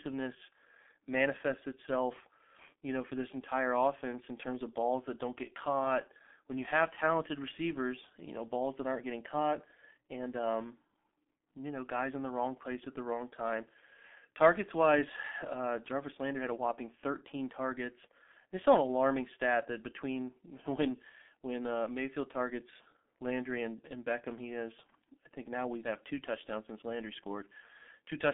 cohesiveness manifests itself, you know, for this entire offense in terms of balls that don't get caught. When you have talented receivers, you know, balls that aren't getting caught, and um, you know, guys in the wrong place at the wrong time. Targets wise, uh, Jarvis Landry had a whopping 13 targets. It's still an alarming stat that between when when uh, Mayfield targets Landry and, and Beckham, he has I think now we'd have two touchdowns since Landry scored, two